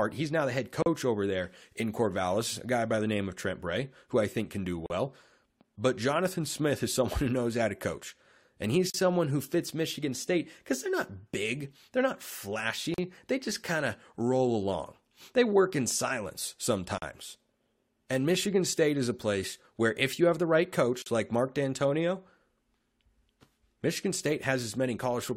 part. He's now the head coach over there in Corvallis, a guy by the name of Trent Bray, who I think can do well. But Jonathan Smith is someone who knows how to coach. And he's someone who fits Michigan State because they're not big, they're not flashy, they just kind of roll along. They work in silence sometimes. And Michigan State is a place where if you have the right coach like Mark Dantonio, Michigan State has as many college